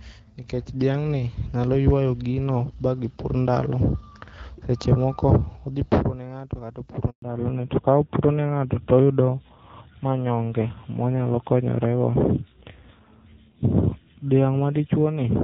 Nikech dhiang'ni nyalo ywayo gino ba gipur ndalo. Seche moko odhi puro ne ngáto, kata opuro ndalone, to ka opuro ne ngáto to oyudo manyonge, ma onyalo konyorego. Dhiang' ma dichwoni,